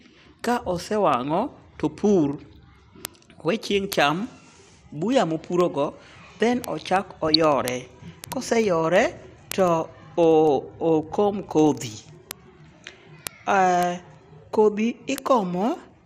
Ka osewang'o to opur. Owe chieng' cham. Buya mopuro go then ochak oyore. Ka ose yore to okom kodhi. Kodhi ikomo